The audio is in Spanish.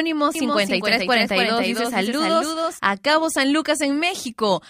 Anónimo 5342 dice, saludos a Cabo San Lucas en México.